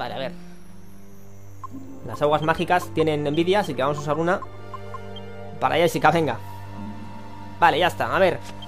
Vale, a ver. Las aguas mágicas tienen envidia, así que vamos a usar una. Para Jessica, venga. Vale, ya está, a ver.